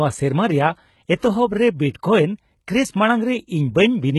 ᱱᱚᱶᱟ ᱥᱮᱨᱢᱟ ᱨᱮᱭᱟᱜ ᱮᱛᱚᱦᱚᱵ ᱨᱮ ᱵᱤᱴᱠᱚᱭᱮᱱ ᱠᱨᱮᱥ ᱢᱟᱲᱟᱝ ᱨᱮ ᱤᱧ ᱵᱟᱹᱧ